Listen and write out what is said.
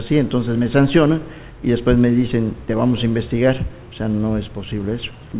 así, entonces me sancionan y después me dicen, te vamos a investigar, o sea, no es posible eso.